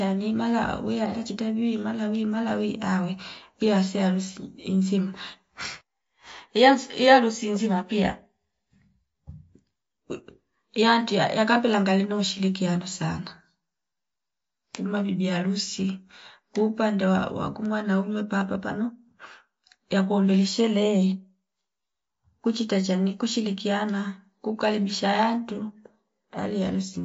chani mala wuya atahi tavi mala wi mala wi awe iya sio harusi insima. Iyasu iyalusi insima pia yatia yakapela ngalino ushirikiano sana wulma bibi harusi ku upande wa- wakumwanaume papa pano yakuo mbele sherehe kuchita chani kushirikiana kukaribisha yantu ali harusi